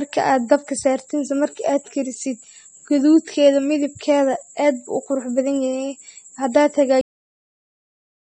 markad dhabka sartid isla marki ad karisid gadudkeeda midibkeeda aad buu u qurux badan yehe hadan hagajisid